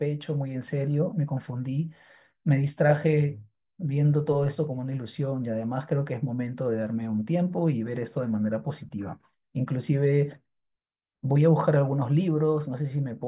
pecho, muy en serio, me confundí, me distraje viendo todo esto como una ilusión y además creo que es momento de darme un tiempo y ver esto de manera positiva. Inclusive... Voy a buscar algunos libros, no sé si me